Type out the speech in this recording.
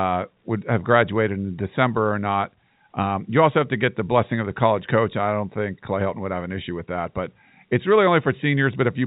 uh, would have graduated in December or not. Um, you also have to get the blessing of the college coach. I don't think Clay Helton would have an issue with that, but it's really only for seniors. But if you've